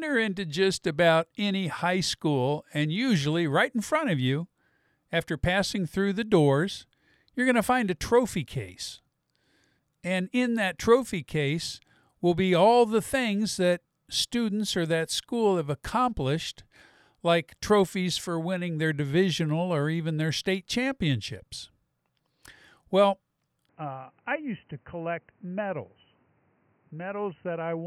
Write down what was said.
Enter into just about any high school, and usually right in front of you, after passing through the doors, you're going to find a trophy case. And in that trophy case will be all the things that students or that school have accomplished, like trophies for winning their divisional or even their state championships. Well, uh, I used to collect medals, medals that I